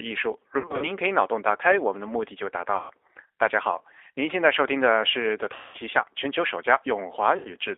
艺术，如果您可以脑洞大开，我们的目的就达到大家好，您现在收听的是 The Type 旗下全球首家用华语制